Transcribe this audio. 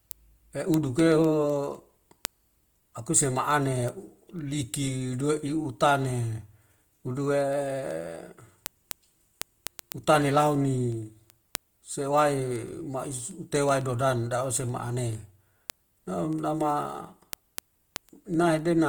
eudu keho akuse ma ane liki duwe'i utane uduwe utane launi sewai mais tewi dodan dawesi ma ane, nama naidena